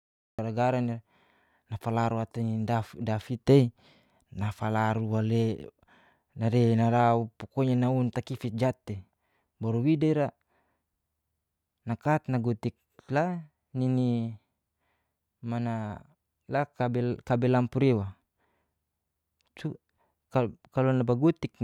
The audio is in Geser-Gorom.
gara-garani'a nafalarua tei dafi'i tei nafalaru'a tei nare narau pokoknya naun takifitja tei. baru wibaira nakat nagu tei la nini mana la kabel lampur'a kalo nabagutik